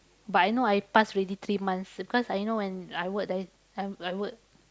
but I know I pass already three months because I know when I work there I I work